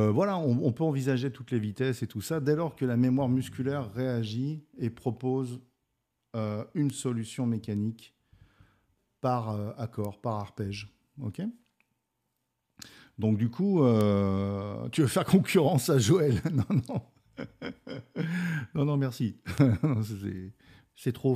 voilà, on, peut envisager toutes les vitesses et tout ça, dès lors que la mémoire musculaire réagit et propose euh, une solution mécanique par euh, accord, par arpège. ok Donc du coup, tu veux faire concurrence à Joël Non, non. non, non, merci. c'est trop